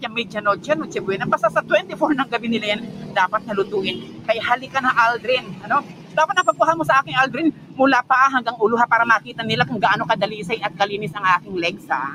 dyan medianoche noche buena basta sa 24 ng gabi nila yan dapat nalutuin kaya halika na Aldrin ano dapat napagkuhan mo sa akin Aldrin mula paa hanggang ulo ha para makita nila kung gaano kadalisay at kalinis ang aking legs ha